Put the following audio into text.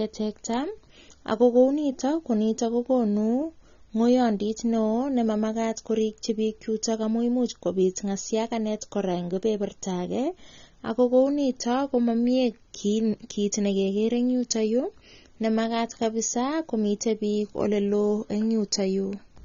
ketekta. Ago kounitok, ko nitok kokonu muyondit neoo, nemamagat korikchi biik yutok amu imuch kobit ng'asiaganet kora eng' kebeberta age. Ago kounitok, ko mamie um kiit ne kegere eng' yutoyu, ne magat kapsaa komitei biik ole loo eng' yutoyu.